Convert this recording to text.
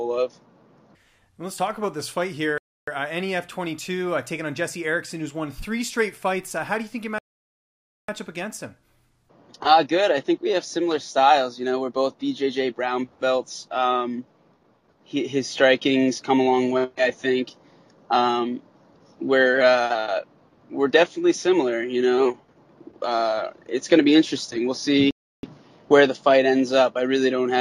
of. Let's talk about this fight here. Uh, NEF 22 uh, taking on Jesse Erickson, who's won three straight fights. Uh, how do you think you match up against him? Uh, good. I think we have similar styles. You know, we're both BJJ brown belts. Um, he, his striking's come a long way, I think. Um, we're uh, we're definitely similar. You know, uh, it's going to be interesting. We'll see where the fight ends up. I really don't have